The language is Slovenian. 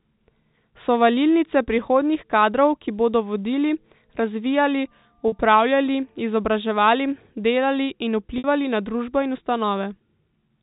So valilnice prihodnjih kadrov, ki bodo vodili, razvijali, upravljali, izobraževali, delali in vplivali na družbo in ustanove.